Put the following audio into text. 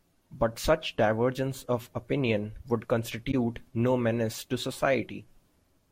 But such divergence of opinion would constitute no menace to society.